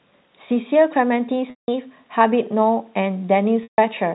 Cecil Clementi Smith Habib Noh and Denise Fletcher